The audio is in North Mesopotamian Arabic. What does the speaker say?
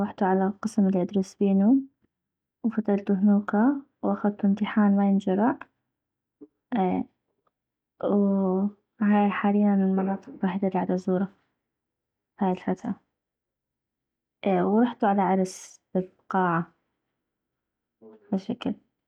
على القسم الي ادرس بينو وفتلتو هنوك واخذتو امتحان ما ينجرع اي و هاي حالياً المناطق الوحيدة الي عدزورا هاي الفترة اي ورحتو على عرس بالقاعة هشكل